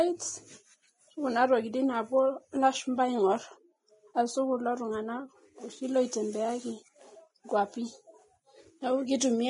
sites, kuna tokiting napuo ilashumpa aing'or, asu kulo tung'anak oshi loitembeaki nkwapi. Neeku kitumiai